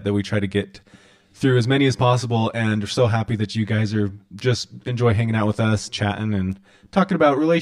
that we try to get through as many as possible. And we're so happy that you guys are just enjoy hanging out with us, chatting, and talking about